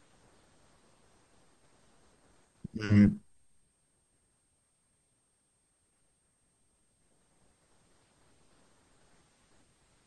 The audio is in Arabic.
امم